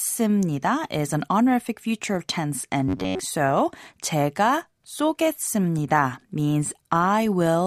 겠습니다 is an honorific future tense ending, so 제가 쏘겠습니다 means I will